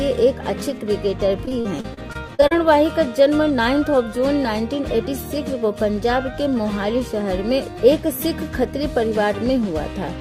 ये एक अच्छे क्रिकेटर भी हैं। करण वाही का जन्म नाइन्थ ऑफ जून 1986 वो पंजाब के मोहाली शहर में एक सिख खत्री परिवार में हुआ था